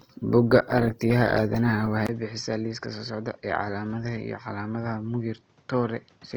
Bugga Aragtiyaha Aanadanaha waxay bixisaa liiska soo socda ee calaamadaha iyo calaamadaha Muir Torre